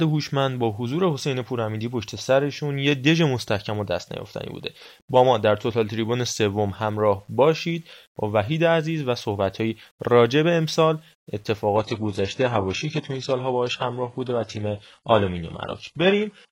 هوشمند با حضور حسین پورامیدی پشت سرشون یه دژ مستحکم و دست نیافتنی بوده با ما در توتال تریبون سوم همراه باشید با وحید عزیز و صحبتهایی راجع به امسال اتفاقات گذشته هواشی که تو این سالها باش همراه بوده و تیم آلومینیوم مراک بریم